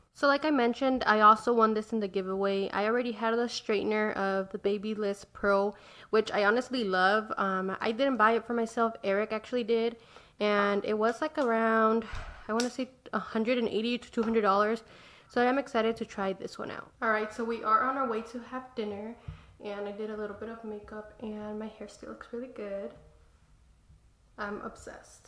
So like I mentioned, I also won this in the giveaway. I already had the straightener of the Babyliss Pro, which I honestly love. Um, I didn't buy it for myself. Eric actually did. And it was like around, I want to say 180 to $200. So I'm excited to try this one out. All right, so we are on our way to have dinner. And I did a little bit of makeup and my hair still looks really good. I'm obsessed.